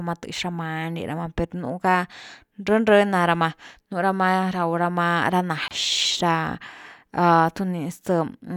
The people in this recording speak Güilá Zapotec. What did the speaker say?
rama tëx ra many rni raba per nú ra, breni-breni ná rama, nú rama raw rama ra nax ra tunii zthe